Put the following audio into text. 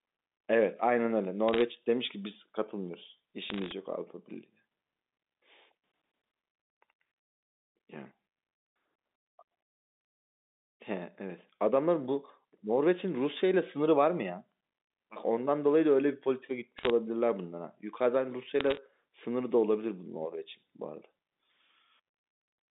Evet aynen öyle. Norveç demiş ki biz katılmıyoruz. İşimiz yok Avrupa Birliği'ne. Yani. He, evet. Adamların bu Norveç'in Rusya ile sınırı var mı ya? Bak ondan dolayı da öyle bir politika gitmiş olabilirler bundan ha. Yukarıdan Rusya'yla sınırı da olabilir bu Norveç'in bu arada.